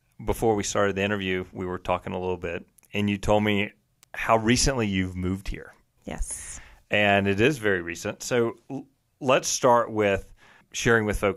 before we started the interview, we were talking a little bit, and you told me how recently you've moved here. Yes. And it is very recent. So l- let's start with sharing with folks